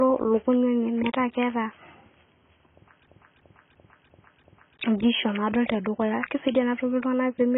ilukuny enye